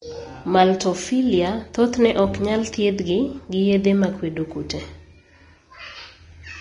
(maltophilia) thothne ok nyal thiedhgi gi yedhe ma kwedo kute.